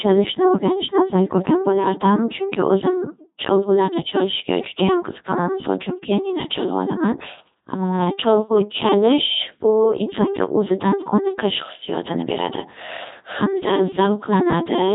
chalishni o'rganishni afzal ko'rgan bo'lardim. Chunki o'zim cholg'ularni chalishga judayam qiziqaman. Misol uchun, pianino chalolaman. Cholg'u chalish bu insonga o'zidan qoniqish hissiyotini beradi hamda zavqlanadi.